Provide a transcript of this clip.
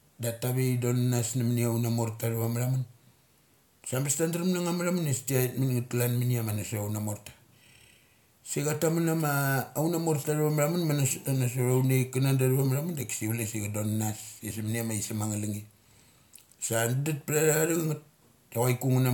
Da tave thi don nanas na muni aunama morta athava mathamun. Sa bes ta drem na nga matha mun ia sik tait ma nget klan mania na sot auna amorta. Sa ca taman na ma auna morta athava mathamun ma nasot aunichaik kana atha va matha mun dakisi chule si tha don nanas se sum munigaisem angna lunge. Sa duth ptha tha tha changeth. Do chu ai ku ngo na